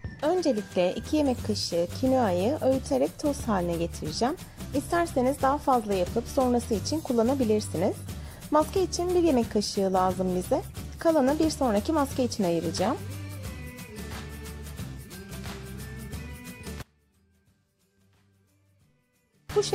Öncelikle 2 yemek kaşığı kinoayı öğüterek toz haline getireceğim. İsterseniz daha fazla yapıp sonrası için kullanabilirsiniz. Maske için 1 yemek kaşığı lazım bize. Kalanı bir sonraki maske için ayıracağım. Bu